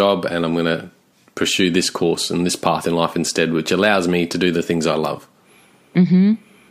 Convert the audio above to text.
job and i'm going to pursue this course and this path in life instead which allows me to do the things i love mm-hmm.